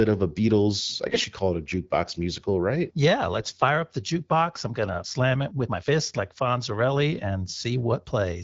of a Beatles, I guess you call it a jukebox musical, right? Yeah, let's fire up the jukebox. I'm going to slam it with my fist like Fonzarelli and see what plays.